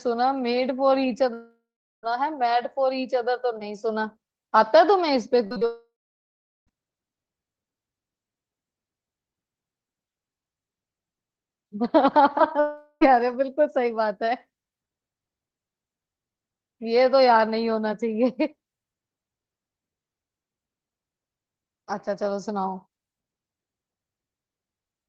सुना made for each other सुना है मैड फॉर ईच अदर तो नहीं सुना आता है तुम्हें इस पे कोई जोक कह रहे हो बिल्कुल सही बात है ये तो यार नहीं होना चाहिए अच्छा चलो सुनाओ